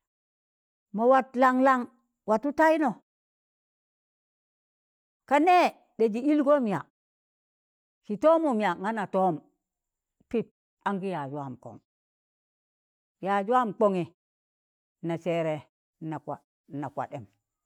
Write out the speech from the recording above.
mọ wat lang lang watụ taịnọ, ka nẹẹ, ɗẹ jị ịlgọm yaa, sị tọmụm ya? nga na tọọm pịp an gị yaaj wam kọṇ, yaaj wam kọṇị na sẹẹrẹ nakwad nakwadem.